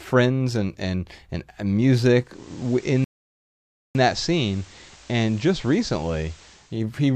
friends and, and, and music in that scene and just recently he, he